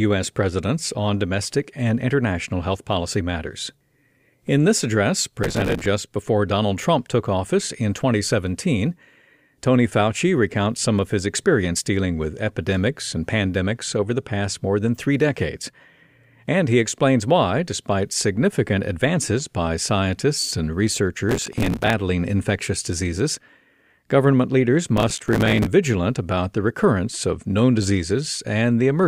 U.S. presidents on domestic and international health policy matters. In this address, presented just before Donald Trump took office in 2017, Tony Fauci recounts some of his experience dealing with epidemics and pandemics over the past more than three decades. And he explains why, despite significant advances by scientists and researchers in battling infectious diseases, Government leaders must remain vigilant about the recurrence of known diseases and the